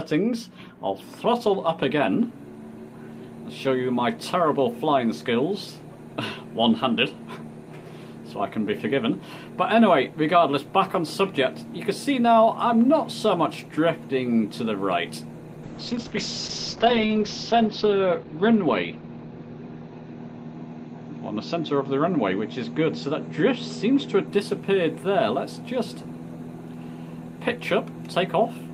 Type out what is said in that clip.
settings. I'll throttle up again show you my terrible flying skills, one-handed, so I can be forgiven. But anyway, regardless, back on subject, you can see now I'm not so much drifting to the right. seems to be staying centre runway. On the centre of the runway, which is good. So that drift seems to have disappeared there. Let's just pitch up, take off,